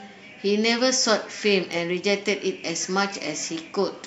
he never sought fame and rejected it as much as he could